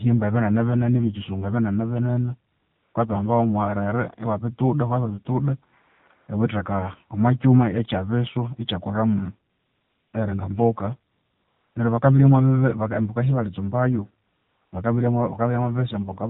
ebinene binene ebye kyisungu ebinene binene, wukabihamba iwamwerere iwabituda wukabya babiribituda iwatheka omwakyuma ikyabiswa ikyakolhamu eyiringa mboka. Neryu bakabirya mwabibi emboka eyo sibalitsumbayu, bakabirya mwabibisi emboka eyo